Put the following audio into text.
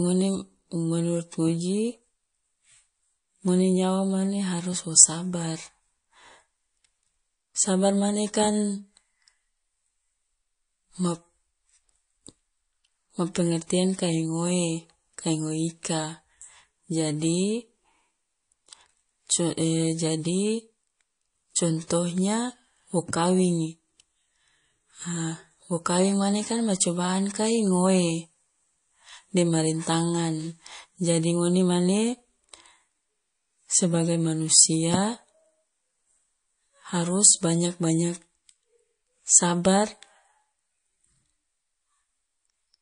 ngone menurut ngoji ngone nyawa mane harus wo sabar, sabar mane kan ma- ma pengertian kai ngoe kai ngoe ika, jadi co jadi contohnya wo kawingi ha wo kawing mane kan ma cobaan kai ngoe, dema rintangan, jadi ngone mane sebagai manusia harus banyak banyak sabar,